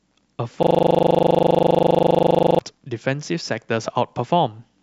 a fall helped defensive sectors outperform